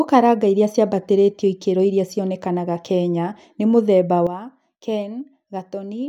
karanga iria cīambatīrītio ikiro iria cionekanaga Kenya nimutheba wa KEN ,gatoni,